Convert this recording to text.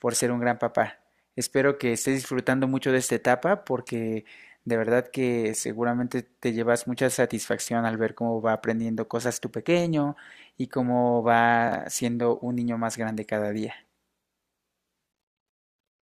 por ser un gran papá. Espero que estés disfrutando mucho de esta etapa porque de verdad que seguramente te llevas mucha satisfacción al ver cómo va aprendiendo cosas tu pequeño y cómo va siendo un niño más grande cada día.